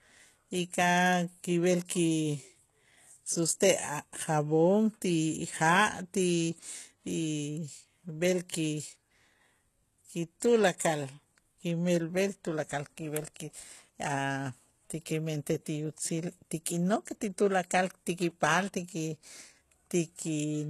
y ka'aj kib'el ki sutzte' a jabón, ti ja' ti y b'el ki- ki tulakal kimil b'el tulakal kib'el ki a' ti kimentej ti yutzil ti kinok' ti tulakal ti kipaal ti ki ti ki